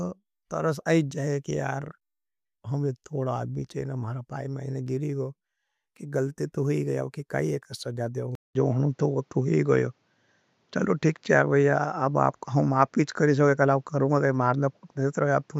तरस आई जाये कि यार हमें थोड़ा आदमी चेन मारा पाई मैंने गिरी गो। कि गलती तो ही गया, कि काई एक सजा देवों, कि जो हूँ तो तो ही गयो, चलो ठीक चार भाईया। अब हम आपीच करें सोगे, कला आप करूंगे,